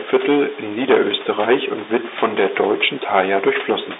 Waldviertel in Niederösterreich und wird von der Deutschen Thaya durchflossen.